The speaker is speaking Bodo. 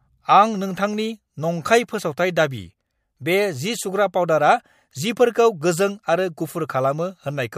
आं नोंथांनि नंखाय फोसावथाय दाबि, बे जि-सुग्रा पाउदारआ जिफोरखौ गोजों आरो गुफुर खालामो होननायखौ